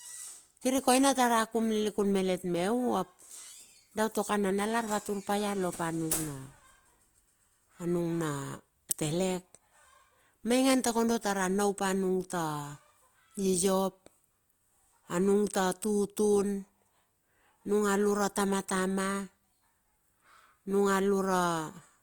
Kini koina tara akum lilikun male meu da utua nanalar va turpaia lia a lopa anungna, nung na telek? Maingan takondo tar anau pa anung ta yiop, nung ta tutun, anung alura tamatama anung alura